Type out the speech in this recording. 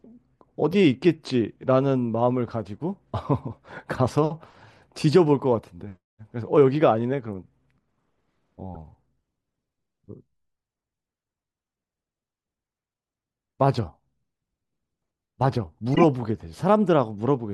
어디에 있겠지라는 마음을 가지고 가서 뒤져볼 것 같은데. 그래서 어, 여기가 아니네? 그러면 어, 맞아, 맞아. 물어보게 되지. 사람들하고 물어보게